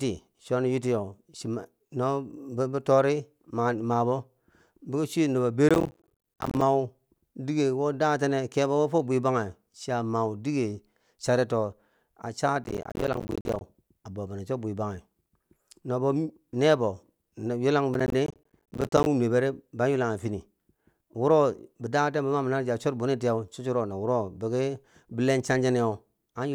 ywiti chwo nin ywitiyen ba torima bi chwi nubo bereu a mau dige daten neu kebo wo to bwi banghe, chiya mau dige charito a chati wo a ywelang bwitiyeu a bo binen fo bwibang no bo ne bo ywelang binendi bo tom ki nuwe beri ban ywelanghi fini wuro bi datenbi mam nanghenci chor bwini tiyeu cho chwo na wuro bilenchang jini a